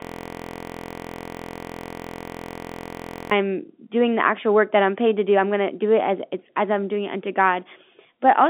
I'm doing the actual work that I'm paid to do, I'm going to do it as it's, as I'm doing it unto God. But also,